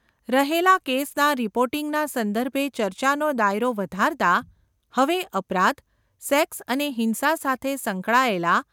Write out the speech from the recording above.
રહેલા કેસના રિપોર્ટિંગના સંદર્ભે ચર્ચાનો દાયરો વધારતાં, હવે અપરાધ, સેક્સ અને હિંસા સાથે સંકળાએલા,